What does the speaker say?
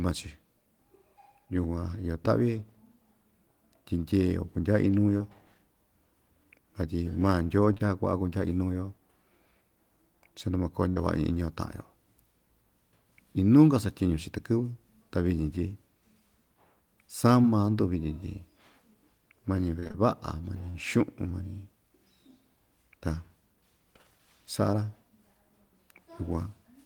maa‑chi yukuan iyo ta'vi tyindyee‑yo kundya iin nuu‑yo vatyi maa ndyoo tyaa ku'va kundya iin nuu‑yo cha nuu makoo ndyava'a‑ñi iñi‑yo ta'an‑yo iin nuu‑ka satyiñu‑chi takɨ́vɨ ta vityin tyi sama indu vityin tyi mañi ve'e va'a mañi xu'un mañi ta sa'a‑ra